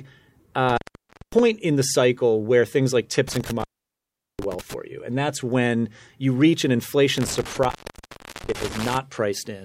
uh, point in the cycle where things like tips for you. And that's when you reach an inflation not priced in.